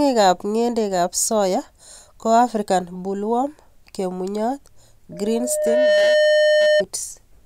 Tiongikab ng'endekab soya ko African bollworm, kemunyot, green stink bug & aphids.